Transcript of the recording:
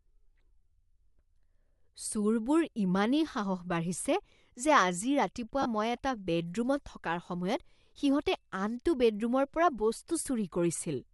চোৰবোৰ ইমানেই সাহস বাঢ়িছে যে আজি ৰাতিপুৱা মই এটা বেডৰুমত থকাৰ সময়ত সিহঁতে আনটো বেডৰুমৰ পৰা বস্তু চুৰি কৰিছিল।